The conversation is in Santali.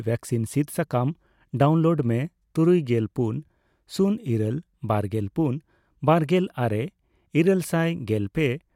ᱣᱮᱠᱥᱤᱱ ᱥᱤᱫ ᱥᱟᱠᱟᱢ ᱰᱟᱣᱩᱱᱞᱳᱰ ᱢᱮ ᱛᱩᱨᱩᱭᱜᱮᱞ ᱯᱩᱱ ,ᱥᱩᱱ ᱤᱨᱟᱹᱞ ,ᱵᱟᱨᱜᱮᱞ ᱯᱩᱱ ,ᱵᱟᱨᱜᱮᱞ ᱟᱨᱮ ,ᱤᱨᱟᱹᱞᱥᱟᱭ ᱜᱮᱞ ᱯᱮ